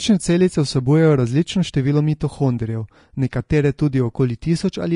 celice vsebujejo različno število mitohondrijev, nekatere tudi okoli tisoč ali